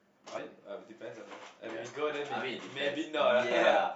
don't I will depends on the if it's a girl then maybe maybe not ah